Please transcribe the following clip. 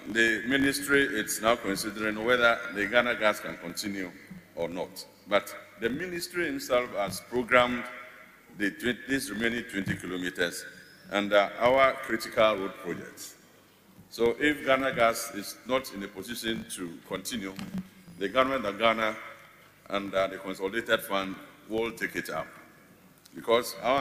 the ministry is now considering whether the Ghana gas can continue or not. But the ministry itself has programmed the 20, these remaining 20 kilometers under our critical road projects. So if Ghana Gas is not in a position to continue, the government of Ghana and uh, the consolidated fund will take it up. Because our